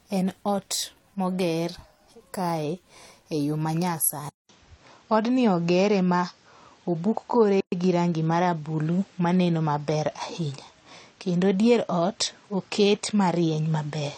en ot moger kae yo manyasani, odni ogere ma obuk kore gi rangi marabulu manen maber ahinya, kendo dier ot oket marieny maber,